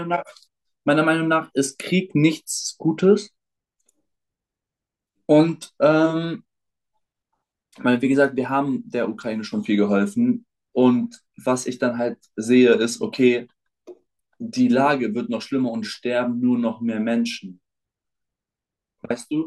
nach, meiner Meinung nach ist Krieg nichts Gutes. Und ähm, ich wie gesagt, wir haben der Ukraine schon viel geholfen. Und was ich dann halt sehe, ist, okay, die Lage wird noch schlimmer und sterben nur noch mehr Menschen. Weißt du?